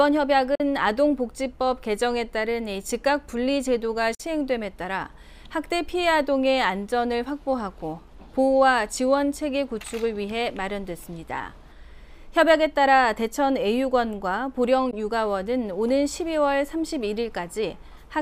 이번 협약은 아동복지법 개정에 따른 즉각 분리 제도가 시행됨에 따라 학대 피해 아동의 안전을 확보하고 보호와 지원 체계 구축을 위해 마련됐습니다. 협약에 따라 대천 애유관과 보령 유아원은 오는 12월 31일까지